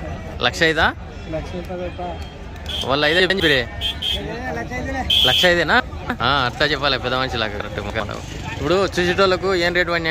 లక్ష ఐదా వాళ్ళు ఐదని చెప్పిరే లక్ష ఐదేనా అట్లా చెప్పాలి పెద్ద మనిషిలాగా కరెక్ట్ మనం ఇప్పుడు చూసేటోళ్ళకు ఏం రేటు పడినాయి